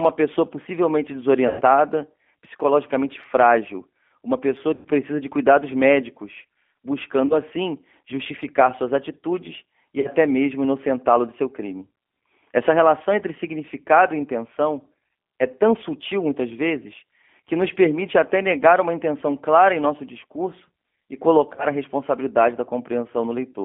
uma pessoa possivelmente desorientada, psicologicamente frágil, uma pessoa precisa de cuidados médicos, buscando assim justificar suas atitudes e até mesmo inocentá-lo de seu crime. Essa relação entre significado e intenção é tão sutil muitas vezes que nos permite até negar uma intenção clara em nosso discurso e colocar a responsabilidade da compreensão no leitor.